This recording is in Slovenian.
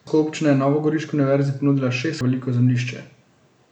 Vipavska občina je novogoriški univerzi ponudila šest veliko zemljišče.